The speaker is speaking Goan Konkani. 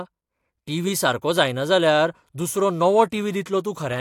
टीव्ही सारको जायना जाल्यार दुसरो नवो टीव्ही दितलो तूं